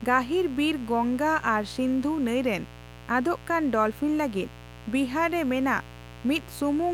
ᱜᱟᱹᱦᱤᱨᱵᱤᱨᱺ ᱜᱚᱝᱜᱟ ᱟᱨ ᱥᱤᱱᱫᱷᱩ ᱱᱟᱹᱭ ᱨᱮᱱ ᱟᱫᱳᱜᱠᱟᱱ ᱰᱚᱞᱯᱷᱤᱱ ᱞᱟᱹᱜᱤᱫ ᱵᱤᱦᱟᱨ ᱨᱮ ᱢᱮᱱᱟᱜ ᱢᱤᱫᱥᱩᱢᱩᱝ